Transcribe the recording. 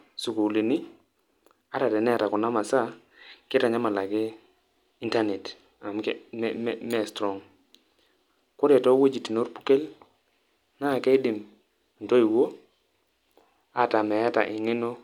isukuulini, ata teneeta kuna masaa, kitanyamal ake intanet amu me strong. Kore towuejiting orpukel, na kidim intoiwuo ataa meeta eng'eno